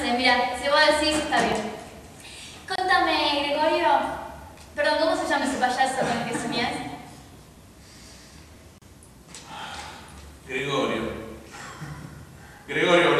sé, mira, si vos decís está bien. Contame, Gregorio, Perdón, ¿cómo se llama ese payaso con el que soñás? Gregorio. Gregorio